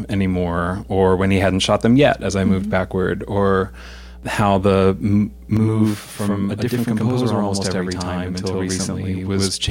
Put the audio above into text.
anymore, or when he hadn't shot them yet, as I moved mm-hmm. backward, or how the m- move from a different composer almost every time until recently was